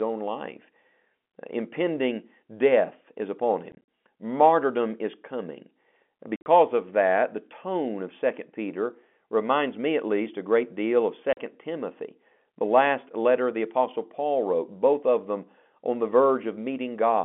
own life. Impending death is upon him, martyrdom is coming. Because of that, the tone of 2 Peter reminds me, at least, a great deal of 2 Timothy, the last letter the Apostle Paul wrote, both of them on the verge of meeting God,